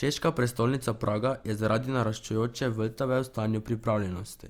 Češka prestolnica Praga je zaradi naraščajoče Vltave v stanju pripravljenosti.